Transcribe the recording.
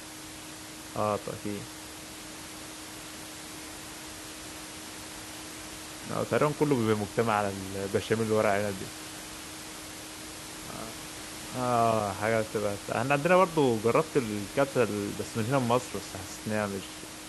آه أكيد آه، تقريبا كله بيبقى مجتمع على البشاميل اللي ورق عنب دي اه آه، حاجه بتبقى بتاع. احنا عندنا برضو جربت الكبسه ال- بس من هنا من مصر بس حسيت انها مش